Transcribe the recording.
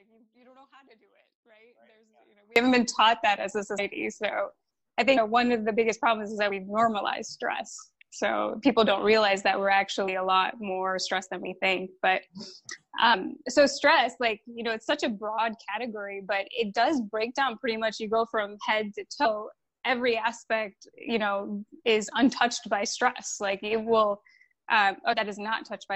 haven't been taught that as a society. So, I think, know, one of the biggest problems is that we've normalized stress. So people don't realize that we're actually a lot more stressed than we think. But um, so stress, like, you know, it's such a broad category, but it does break down pretty much. You go from head to toe. Every aspect, you know, is untouched by stress. Like it will, um, or that is not touched by